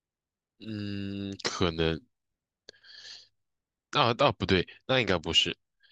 嗯，可能，啊，啊，不对，那应该不是。